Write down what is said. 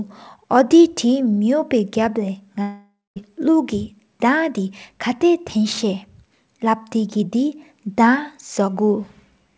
གི་ཐེག་གུ་འོ་དེ་ཐེ་ཏི་མེ་པོ་གབ་ལས་ནག་ཆ་གི། ལུ་གི་དང་དེ་ཁག་ཐན་ཆ་ལབ་ཏེ་གི།